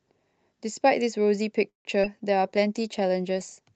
despite this rosy picture there are plenty challenges